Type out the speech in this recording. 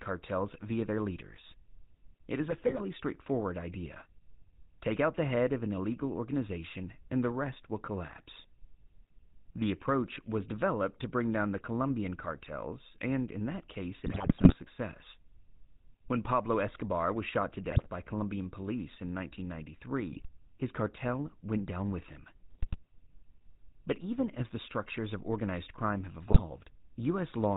cartels via their leaders. It is a fairly straightforward idea. Take out the head of an illegal organization, and the rest will collapse. The approach was developed to bring down the Colombian cartels, and in that case, it had some success. When Pablo Escobar was shot to death by Colombian police in 1993, his cartel went down with him. But even as the structures of organized crime have evolved, U.S. law